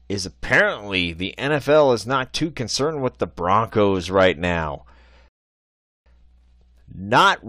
is apparently the NFL is not too concerned with the Broncos right now. Not